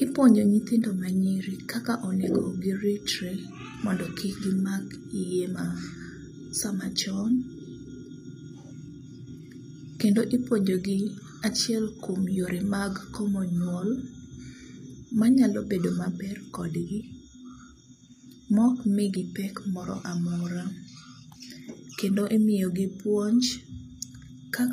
ipuonjo nyithindo manyiri kaka onego giritre mondo kik gimak iye ma samachon, kendo ipuonjogi achiel kuom yore mag komo nyuol manyalo bedo maber kodgi mokmigi pek moramora kendo imigi puonj kaka